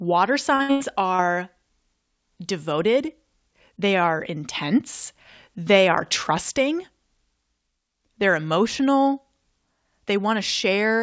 Water signs are devoted, they are intense, they are trusting, they're emotional, they want to share